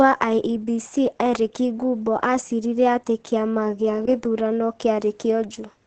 wa IEBC Eric Gumbo acirire atĩ kĩama gĩa gĩthurano kĩarĩ kĩonju,